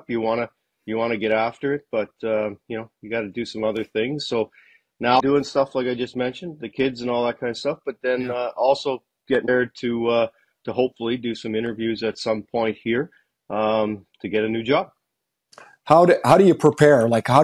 you wanna you wanna get after it, but uh, you know, you got to do some other things. So now doing stuff like I just mentioned, the kids and all that kind of stuff, but then yeah. uh, also getting prepared to uh, to hopefully do some interviews at some point here um, to get a new job how do how do you prepare? Like how